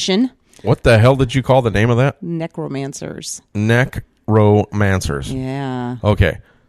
magician. What the hell did you call the name of that? Necromancers. Necromancers. Yeah. Okay.